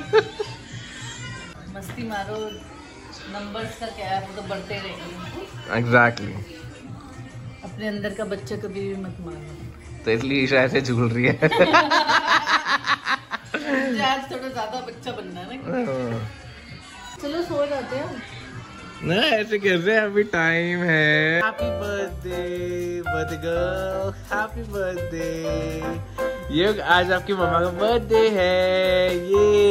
मस्ती मारो नंबर्स का क्या है वो तो बढ़ते रहेंगे एग्जैक्टली exactly. अपने अंदर का बच्चा कभी भी मत मारो तो इसलिए ईशा ऐसे झूल रही है थोड़ा ज्यादा बच्चा बनना है ना हाँ। चलो सो जाते हैं ऐसे कैसे अभी टाइम है हैप्पी बर्थडे बर्थडे गर्ल ये आज आपकी मामा का बर्थडे है ये